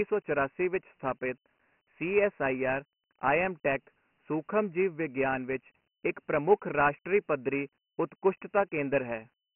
ਸੌ ਚਰਾਸੀ ਵਿੱਚ ਸਥਾਪਿਤ ਸੀਐੱਸਆਈਆਰ ਆਈਐੱਮਟੈੱਕ ਸੂਖਮਜੀਵ ਵਿਗਿਆਨ ਵਿੱਚ ਇੱਕ ਪ੍ਰਮੁੱਖ ਰਾਸ਼ਟਰੀ ਪੱਧਰੀ ਉਤਕੁਸ਼ਟਤਾ ਕੇਂਦਰ ਹੈ।